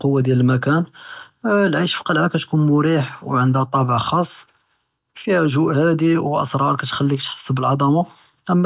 ואלקוה דיאל אלמקום, אלאעיש פי קלעת כתכון מריח וענדהא טאבע חצ׳אסה פיה ג׳וי הד׳ ואסראר כתכלכ נכסס בעלעזמה, אמה